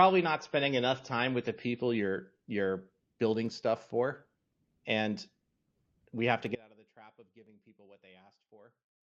probably not spending enough time with the people you're you're building stuff for, and we have to get